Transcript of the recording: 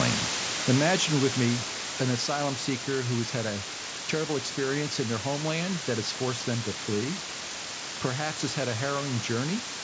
claim. Imagine with me an asylum seeker who has had a terrible experience in their homeland that has forced them to flee, perhaps has had a harrowing journey